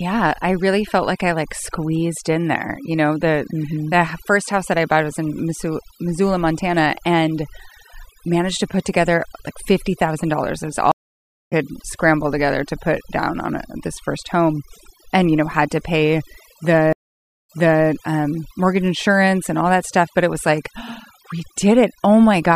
Yeah, I really felt like I like squeezed in there. You know, the mm-hmm. the first house that I bought was in Missoula, Montana, and managed to put together like $50,000. It was all could scramble together to put down on a, uh, this first home. And, you know, had to pay the um, mortgage insurance and all that stuff. But it was like, we did it. Oh my